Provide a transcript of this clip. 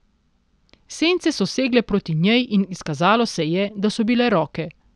Sence so segle proti njej in izkazalo se je, da so bile roke.